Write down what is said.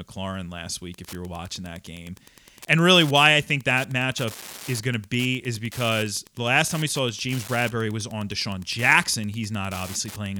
McLaurin last week. If you were watching that game, and really why I think that matchup is going to be is because the last time we saw is James Bradberry was on DeSean Jackson. He's not obviously playing